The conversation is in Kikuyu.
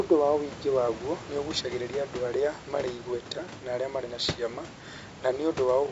ũndũ wa ũingĩ waguo, nĩ ũgucagĩrĩria andũ arĩa marĩ igweta na arĩa marĩ na cĩama; Na nĩ ũndũ wa